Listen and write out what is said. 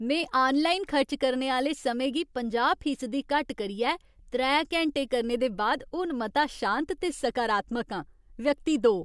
में आनलाइन खर्च करने आह्‌ले समें गी पंजाह् फीसदी घट्ट करियै त्रै घैंटे करने दे बाद हून मता शांत ते सकारात्मक आं। व्यक्ति दो